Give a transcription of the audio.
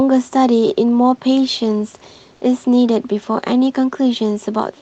longer study in more patients is needed before any conclusions about